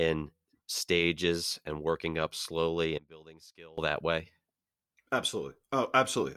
in stages and working up slowly and building skill that way? Absolutely. Oh, absolutely.